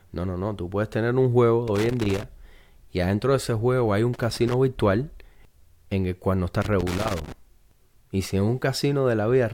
No, no, no. Tú puedes tener un juego de hoy en día y adentro de ese juego hay un casino virtual en el cual no está regulado. Y si en un casino de la vida